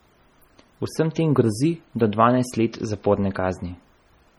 Vsem tem grozi do dvanajst let zaporne kazni.